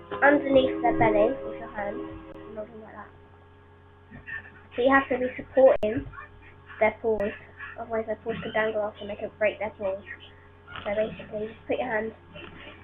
underneath their belly with your hand, like that. So you have to be supporting their paws, otherwise their paws the dangle off and they can break their paws. So basically, just put your hand